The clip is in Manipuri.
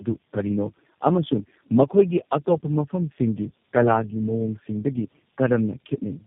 ꯑꯗꯨ ꯀꯔꯤꯅꯣ ꯑꯃꯁꯨꯡ ꯃꯈꯣꯏꯒꯤ ꯑꯇꯣꯞꯄ ꯃꯐꯝꯁꯤꯡꯒꯤ ꯀꯂꯥꯒꯤ ꯃꯋꯣꯡꯁꯤꯡꯗꯒꯤ ꯀꯔꯝꯅ ꯈꯦꯠꯅꯩ꯫